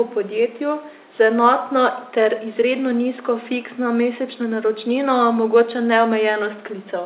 podjetju z enotno ter izredno nizko fiksno mesečno naročnino omogoča neomejenost klicev.